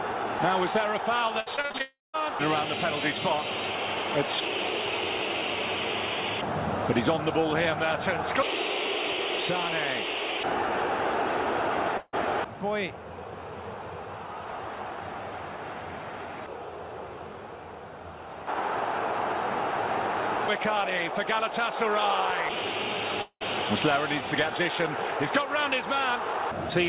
Now is there a foul? There's certainly chance. Around the penalty spot. It's... But he's on the ball here, Mertens. Sane. Boy. Wicardi for Galatasaray. Muslera needs to get position. He's got round his man. Team